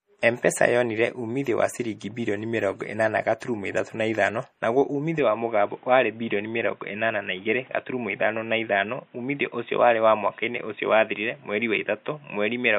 Mpesa yonire uuumithio wa ciringi birioni mĩringo ĩnana gaturumo ithathatũ na ithano. Naguo uuumithio wa mũgambo warĩ birioni mĩrongo inana na igĩre gaturumo ithano na ithano. Uuumithio ũcio warĩ wa mwaka-inĩ ũcio wathirire Machi